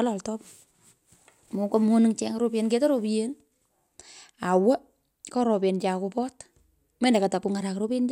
ng’ololtoi. Mukoi monung cheny ropyenu ketee ropyenu. awo nyo ropyeniichi ako pot mendo katakung’arak ropyenichi.